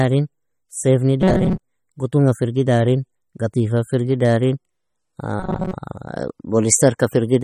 darin, saifni darin, gutunga firgi darin, gatifa firgi darin, bolistarka firgi